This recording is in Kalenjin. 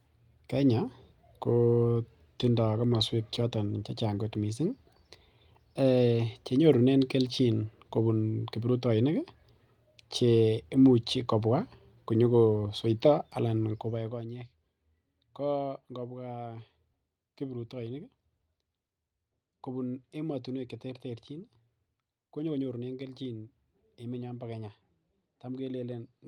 Kenya kotindoo kamasuek chechang' kot missing' ih. Chenyorunenkobun kiruptoinik ih cheimuche kobwa konyokoseita koseitaa anan koboiboenchi ko ingobwa kiprutoinik ih kobun emotinuek cheterterchin, konyogo nyorunen kelchin emetnyon bo kenyatam kelelen